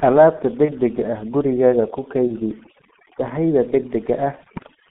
alaabta degdega ah Gurigaaga ku kaydi sahayda degdega ah.